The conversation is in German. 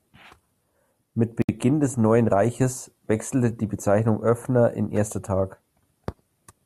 Mit Beginn des Neuen Reiches wechselte die Bezeichnung „Öffner“ in „Erster Tag“.